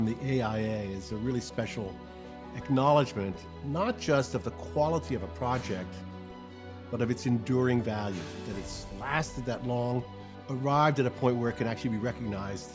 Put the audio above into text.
the AIA is a really special acknowledgement, not just of the quality of a project, but of its enduring value, that it's lasted that long, arrived at a point where it can actually be recognized